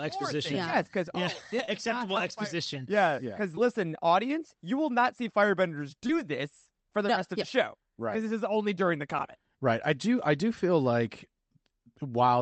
exposition. Yeah. Yes, because yeah. oh, acceptable exposition. Fire. Yeah, because yeah. listen, audience, you will not see firebenders do this for the no, rest of the show. Right, this is only during the comet. Right. I do. I do feel like while